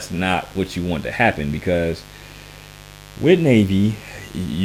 not what you want to happen because with Navy, you